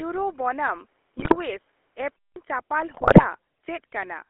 ᱤᱩᱭᱩᱨᱳ ᱵᱚᱱᱟᱢ ᱤᱭᱩᱹᱮᱥ ᱮᱯᱮᱢ ᱪᱟᱯᱟᱞ ᱦᱚᱨᱟ ᱪᱮᱫ ᱠᱟᱱᱟ